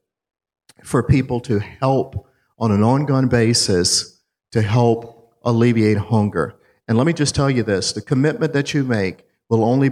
for people to help on an ongoing basis to help alleviate hunger. And let me just tell you this the commitment that you make will only